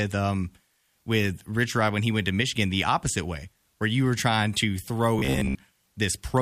um with Rich Rod when he went to Michigan the opposite way, where you were trying to throw in this pro